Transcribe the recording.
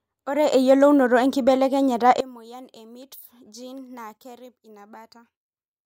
Ore eyiolounoto enkibelekenyata emoyian e MITF gene na kerip ina baata.